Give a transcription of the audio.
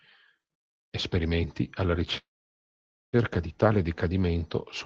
Esperimenti alla ricerca di tale decadimento sono